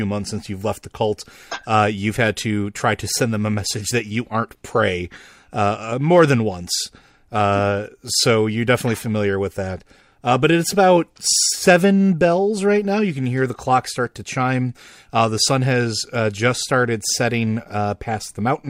months since you've left the cult. Uh, you've had to try to send them a message that you aren't prey uh, uh more than once. Uh, so you're definitely familiar with that. Uh, but it's about seven bells right now. You can hear the clock start to chime. Uh, the sun has uh, just started setting uh, past the mountain.